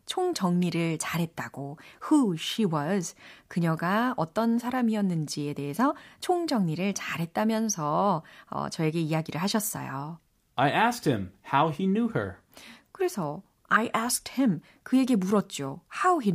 총 정리를 잘했다고. Who she was. 그녀가 어떤 사람이었는지에 대해서 총 정리를 잘했다면서 어, 저에게 이야기를 하셨어요. I asked him how he knew her. 그래서 I asked him. 그에게 물었죠. How he